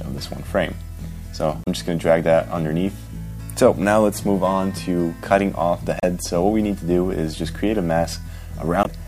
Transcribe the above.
of this one frame. So I'm just gonna drag that underneath. So now let's move on to cutting off the head. So what we need to do is just create a mask around